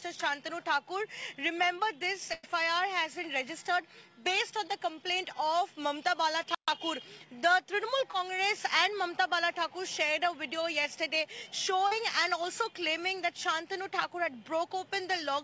Shantanu Thakur. Remember, this FIR has been registered based on the complaint of Mamata Bala Thakur. Thakur. The Trinamool Congress and Mamata Bala Thakur shared a video yesterday showing and also claiming that Shantanu Thakur had broke open the locks